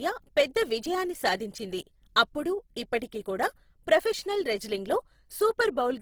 పెద్ద విజయాన్ని సాధించింది, అప్పుడు, ఇప్పటికీ కూడా ప్రొఫెషనల్ రెజ్లింగ్లో సూపర్ బౌల్గా